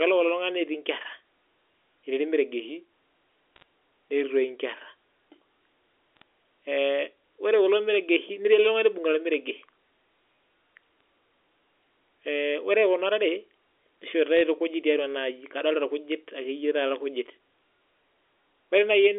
ekalo ekulo tunganak netii inkera . Etii irmeregeshi netii toi inkera . Eh ore kulo meregeshi netii oltungani oibungita ormeregesh . Eh ore kuna tare nishoritae irkujit tiatua ena aji, adolita irkujit tiatua ena aji akeyie taata irkujit. Ore naaji